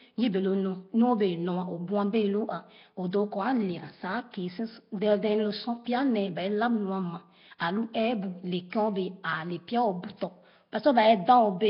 yibe lo nu nu o bee nora o bua bee wo'a. odoo kͻ alera sa kii si dédé sor pya nee ba alab nu ama ahi εεbu le ken ok bee a͂a͂. le pya obu tͻ kpa sor bee da o bee